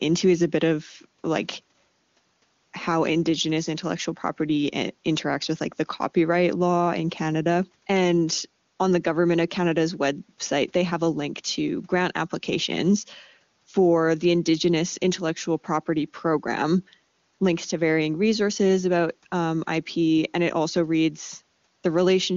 into is a bit of like how indigenous intellectual property eh, interacts with like the copyright law in Canada. And on the Government of Canada's website, they have a link to grant applications for the Indigenous Intellectual Property Program, links to varying resources about um, IP, and it also reads the relationship